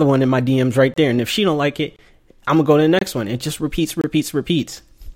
one in my DMs right there. And if she don't like it, I'm gonna go to the next one. It just repeats, repeats, repeats.